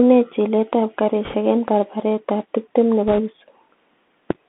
Une chilet ap karishek en paraparet ap tiptem nepo kisumu